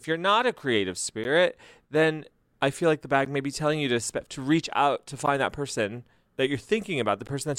if you're not a creative spirit then i feel like the bag may be telling you to spe- to reach out to find that person that you're thinking about, the person that's